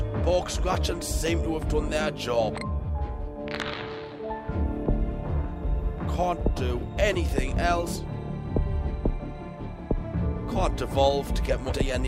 Pork scratching seem to have done their job. Can't do anything else. Can't evolve to get more DNA.